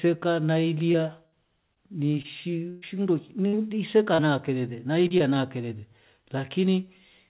iseka na ilia ni shi shindo nimli shoka na tweveve na ijia nakelele lakini